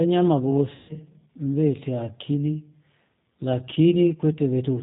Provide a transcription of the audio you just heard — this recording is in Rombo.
Wanyama wosee wate akili lakini kwete wete